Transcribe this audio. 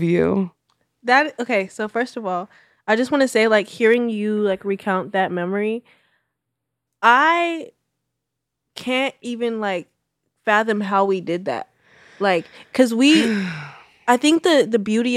you? That okay, so first of all, I just want to say like hearing you like recount that memory, I can't even like fathom how we did that. Like cuz we I think the the beauty